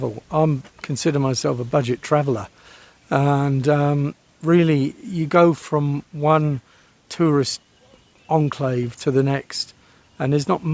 I consider myself a budget traveller. And um, really, you go from one tourist enclave to the next. And there's not